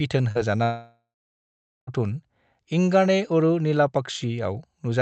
बिथोन होजानाय सावथुन 'इंगाने ओरु नीलापाक्षी' आव